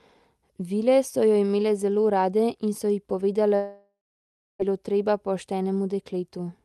Vile so jo imele zelo rade in so ji povedale bilo treba poštenemu dekletu.